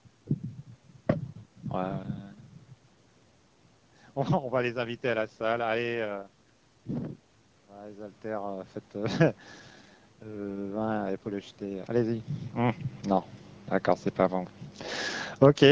ouais. on, va, on va les inviter à la salle. Allez, euh, Ouais, les haltères, euh, faites euh, euh, 20 à épaules jetées. Allez-y. Hmm, Non, d'accord, c'est pas bon. Ok,